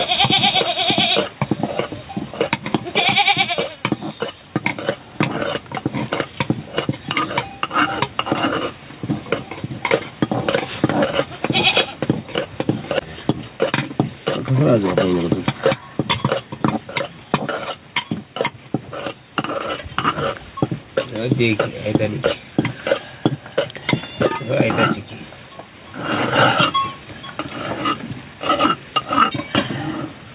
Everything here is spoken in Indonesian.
değil ki. Aydan iki. Bu aydan iki.